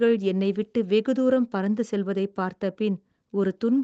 என்னை விட்டு வெகு தூரம் பறந்து செல்வதை பார்த்த பின் ஒரு துன்ப